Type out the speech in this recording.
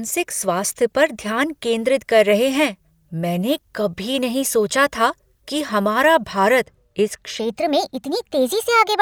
मानसिक स्वास्थ्य पर ध्यान केंद्रित कर रहे हैं। मैंने कभी नहीं सोचा था कि हमारा भारत इस क्षेत्र में इतनी तेजी से आगे